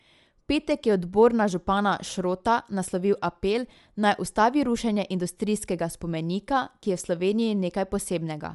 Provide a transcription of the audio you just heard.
V petek je odbor na župana Šrota naslovil apel, naj ustavi rušenje industrijskega spomenika, ki je v Sloveniji nekaj posebnega.